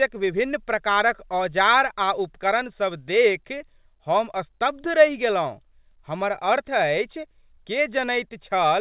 विभिन्न प्रकारक औजार आ उपकरण सभ देखि हम स्तब्ध रहि गेलहुँ। हमर अर्थ अछि, के जनैत छल